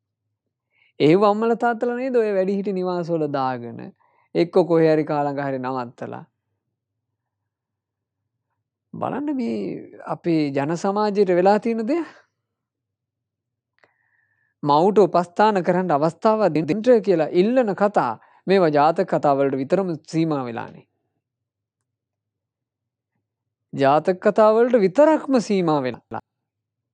ඒ අම්මල තාත්තලනේ දොය වැඩිහිටි නිවාසොල දාගෙන එක්ක කොහරි කාළඟ හරි නවත්තලා. බලන්න මේ අපේ ජන සමාජයට වෙලා තියෙන දෙයක්. මවුට උපස්ථාන කරන්න අවස්ථාවත් දෙන්ට්‍ර කියලා ඉල්ලන කතා මේවා ජාතක කතාවලට විතරම සීම වෙලානේ. ජාතක කතාවලට විතරක්ම සීම වෙලා.